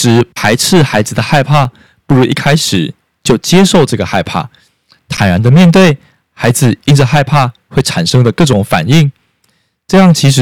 直排斥孩子的害怕，不如一开始就接受这个害怕，坦然的面对孩子因着害怕会产生的各种反应。这样其